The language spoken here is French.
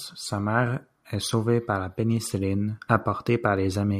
sa mère est sauvée par la pénicilline apportée par les